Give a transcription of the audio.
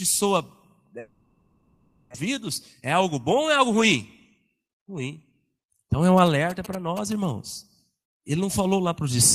soa ouvidos, é algo bom ou é algo ruim? Ruim. Então é um alerta para nós, irmãos. Ele não falou lá para os